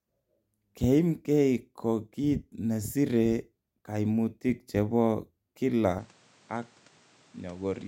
Keimkei ko kiit nesire kaimutik chebo kila ak nyogoryet